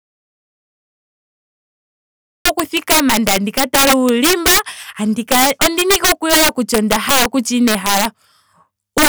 shili oku thikama ndele tandi ka tala uulimba. tandi ondina ashike oku yola kutya onda hala nenge inandi hala.